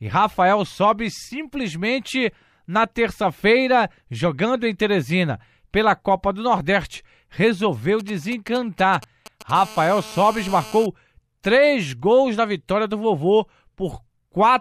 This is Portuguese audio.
E Rafael Sobis simplesmente na terça-feira, jogando em Teresina pela Copa do Nordeste, resolveu desencantar. Rafael Sobis marcou três gols na vitória do vovô por 4